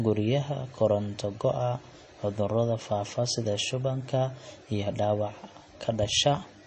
guryaha, koronto go'a, cudurro faafa sida shubanka, iyo dhaawaca ka dhasha